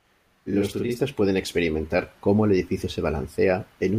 Los turistas pueden experimentar cómo el edificio se balancea en